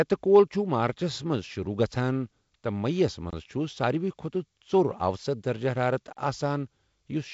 رٮ۪تہٕ کول چھُ مارچس منٛز شروع گژھان تہٕ مئی یَس منٛز چھُ ساروی کھوتہٕ ژوٚر اَوسَط درجہ حرارت آسان یُس